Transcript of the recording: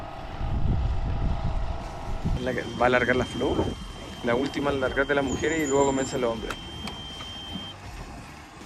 va a alargar la flor. La última al largar de las mujeres y luego comienza el hombre